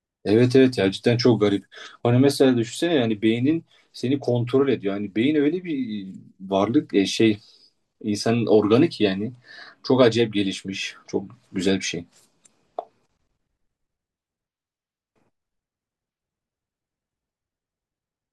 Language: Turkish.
Evet evet ya cidden çok garip. Hani mesela düşünsene yani beynin seni kontrol ediyor. Yani beyin öyle bir varlık e, şey insanın organı ki yani çok acayip gelişmiş. Çok güzel bir şey.